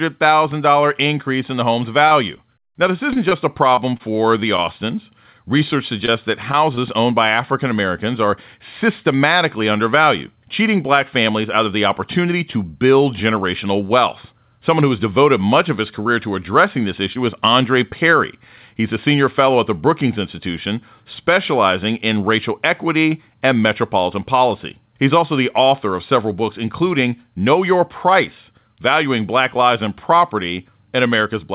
$500,000 increase in the home's value. Now, this isn't just a problem for the Austins. Research suggests that houses owned by African Americans are systematically undervalued, cheating black families out of the opportunity to build generational wealth. Someone who has devoted much of his career to addressing this issue is Andre Perry. He's a senior fellow at the Brookings Institution, specializing in racial equity and metropolitan policy. He's also the author of several books, including Know Your Price Valuing Black Lives and Property in America's